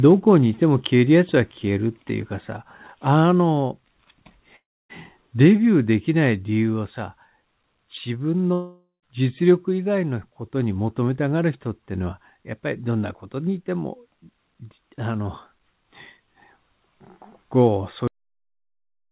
どこにいても消えるやつは消えるっていうかさ、あの、デビューできない理由をさ、自分実力以外のことに求めたがる人ってのは、やっぱりどんなことにいても、あの、こう、そ